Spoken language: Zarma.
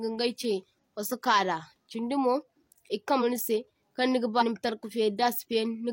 gingaiche fasau kada, chindimo igi Kamba harinonise kaŋnigaba nimatarka feri dasiferi niga